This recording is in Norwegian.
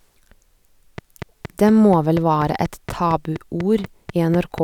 - Det må vel være et tabuord i NRK